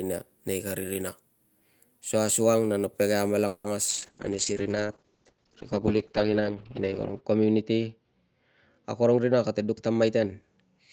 nia nei kari rina so asuang na no pege amalangas ane si ri nat, ri kavulik tanginang inei karong komuniti, a karong rina kate duk ta maiten